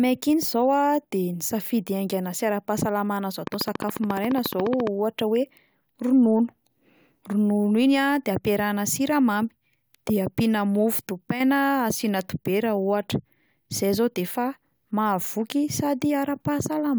maika iny izao a, de ny safidy haingana sy ara-pahasalamana azo atao sakafo maraina izao ohatra hoe ronono, ronono iny a de ampiarahana siramamy, de ampiana mofo dipaina asiana dibera ohatra, zay izao de efa mahavoky sy ara-pahasalamana.